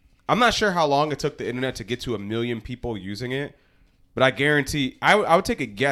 I'm not sure how long it took the internet to get to a million people using it, but I guarantee I, w- I would take a guess